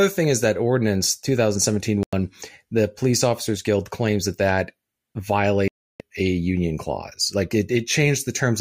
other thing is that ordinance 2017-1, the Police Officers Guild claims that that violated a union clause. Like it, it changed the terms